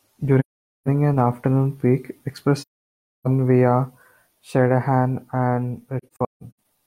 During morning and afternoon peak, express run via Sydenham and Redfern.